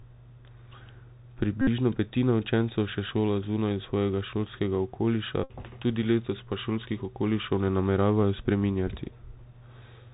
Približno petina učencev se šola zunaj svojega šolskega okoliša, tudi letos pa šolskih okolišev ne nameravajo spreminjati.